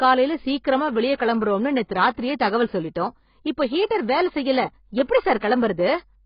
காலைல சீக்கிரமா வெளிய கெளம்பறோம்னு நேத்து ராத்திரியே தகவல் சொல்லிட்டோம்... இப்போ ஹீட்டர் வேல செய்யல... எப்படி சார் கெளம்பறது?